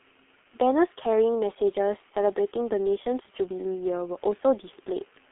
banners carrying messages celebrating the nation's jubilee year were also displayed